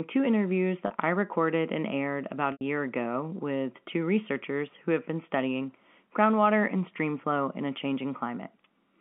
two interviews that I recorded and aired about year ago with two researchers who have been studying groundwater and stream flow in a changing climate.